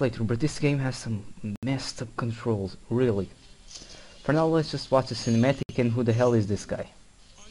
later, but this game has some messed up controls, really. For now, let's just watch the cinematic and who the hell is this guy?